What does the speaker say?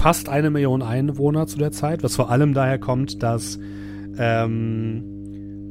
fast eine Million Einwohner zu der Zeit, was vor allem daher kommt, dass ähm,